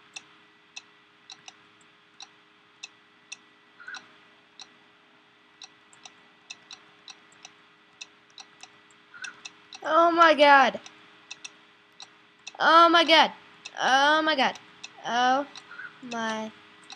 Oh my god. Oh my god. Oh my god. Oh my